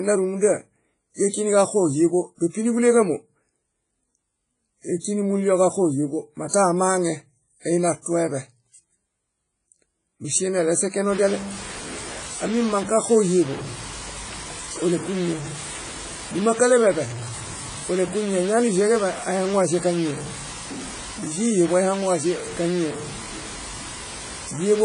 Nárumunda, ékiniġaxo híeḃo dépiniḃuleġamo ékinimullio kaxo híeḃo matamaŋe eimatueḃe: músieenelesekenodiale. Amimaŋ kaxo híeḃo, ólekuñie. Nimãkaleḃeḃe, ólekuñie ñoaniĵeġeḃe ahaŋukaĵekañie. Níĵehieḃo aihaŋukaĵekañie. Híeḃo